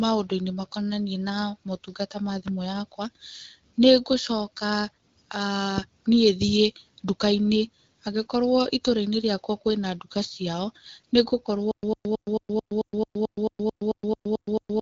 maũndũ-inĩ makonainie na motungata ma thimũ yakwa, nĩ ngũcoka niĩ thiĩ nduka-inĩ. Angĩkorwo itũũra-inĩ rĩakwa kwĩna nduka ciao, nĩ ngũkorwo